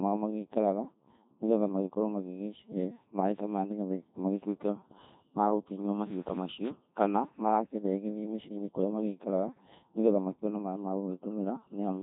mao magĩikaraga, nĩgetha magĩkorwo magĩgĩcihe maaĩ ta maya, nĩgetha magĩtuĩke magũkĩnyua mahiũ ta macio, kana marakĩenda ĩgĩthiĩ mĩciĩ-inĩ kũrĩa magĩikaraga, nĩgetha makĩone maaĩ ma gũgĩtũmĩra nĩ amu,